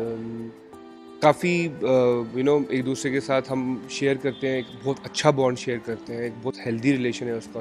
काफ़ी you know एक दूसरे के साथ हम शेयर करते हैं एक बहुत अच्छा बॉन्ड शेयर करते हैं एक बहुत हेल्दी रिलेशन है उसका